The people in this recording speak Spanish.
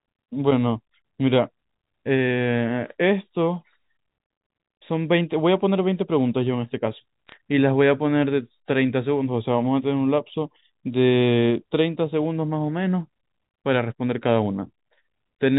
Bueno, mira, eh, esto son 20 voy a poner 20 preguntas yo en este caso. Y las voy a poner de 30 segundos, o sea, vamos a tener un lapso de 30 segundos más o menos para responder cada una. Tenemos